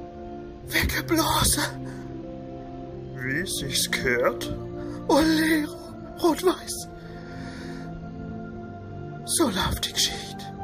Weggeblasen. Wie sich's gehört? Olero, rot-weiß. So läuft die Geschichte.